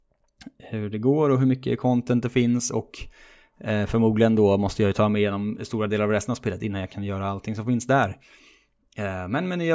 hur det går och hur mycket content det finns och Eh, förmodligen då måste jag ju ta mig igenom stora delar av resten av spelet innan jag kan göra allting som finns där. Eh, men med nya